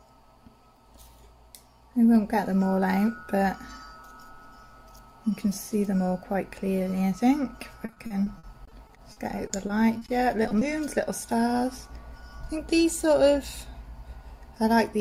I won't get them all out, but you can see them all quite clearly, I think. If I can just get out the light. Yeah, little moons, little stars. I think these sort of, I like